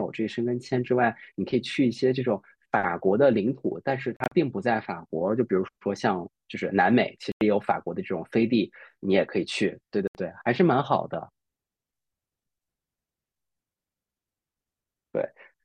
有这申根签之外，你可以去一些这种法国的领土，但是它并不在法国。就比如说像就是南美，其也有法国的这种飞地，你也可以去。对对对，还是蛮好的。对，